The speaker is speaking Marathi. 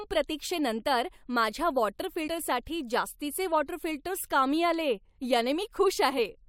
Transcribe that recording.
प्रतीक्षेनंतर माझ्या वॉटर फिल्टरसाठी जास्तीचे वॉटर फिल्टर्स कामी आले याने मी खुश आहे.